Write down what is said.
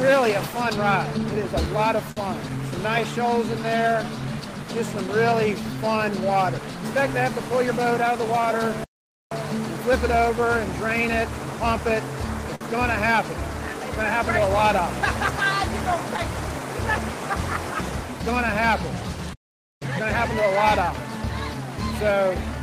really a fun ride. It is a lot of fun. Some nice shoals in there, just some really fun water. Expect to have to pull your boat out of the water, and flip it over and drain it, and pump it. It's going to happen. It's going to happen to a lot of them. It's going to happen. It's going to happen to a lot of them. So